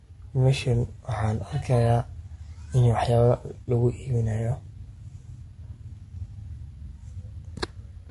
Meshani waxan arkihaya in waxayaba lagu ibinaayo.